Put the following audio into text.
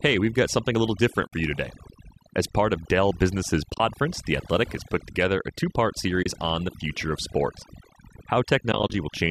hey, we've got something a little different for you today. As part of Dell Business's Podference, The Athletic has put together a two part series on the future of sports how technology will change